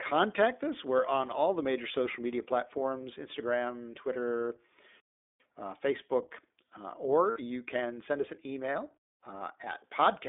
contact us, we're on all the major social media platforms Instagram, Twitter, uh, Facebook, uh, or you can send us an email uh, at